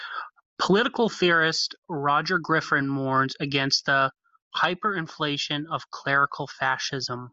Political theorist Roger Griffin warns against the "hyperinflation of clerical fascism".